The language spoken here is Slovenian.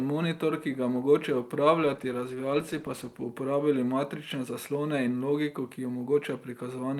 monitor, ki ga je mogoče upravljati, razvijalci pa so uporabili matrične zaslone in logiko, ki omogoča prikazovanje